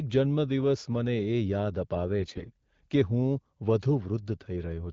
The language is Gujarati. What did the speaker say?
જન્મદિવસ મને એ યાદ અપાવે છે કે હું વધુ વૃદ્ઘ થઈ રહ્યો